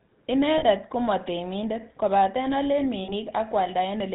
Inendet komo temindet, kobaten olen minik ak kwalda en